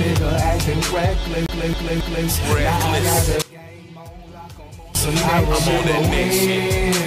nigga acting reckless. reckless. Now I got the game on lock I'm on some I remember that when.